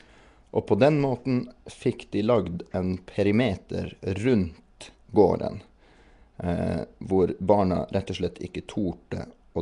Og på den måten fikk de lagd en perimeter rundt gården hvor barna rett og slett ikke turte